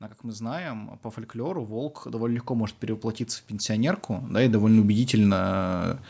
А как мы знаем, по фольклору волк довольно легко может перевоплотиться в пенсионерку, да, и довольно убедительно,